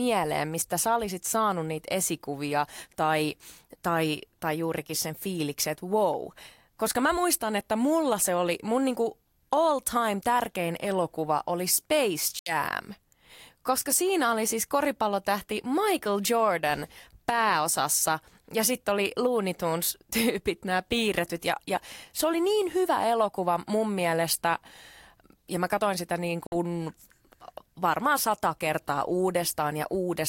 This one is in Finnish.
mieleen, mistä sä olisit saanut niitä esikuvia tai, tai, tai juurikin sen fiiliksen, että wow, koska mä muistan, että mulla se oli, mun niinku all time tärkein elokuva oli Space Jam. Koska siinä oli siis koripallotähti Michael Jordan pääosassa ja sitten oli Looney Tunes-tyypit, nämä piirretyt. Ja, ja se oli niin hyvä elokuva mun mielestä, ja mä katsoin sitä niin kuin varmaan sata kertaa uudestaan ja uudestaan.